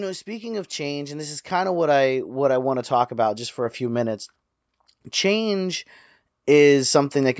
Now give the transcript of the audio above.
know speaking of change and this is kind of what i what i want to talk about just for a few minutes change is something that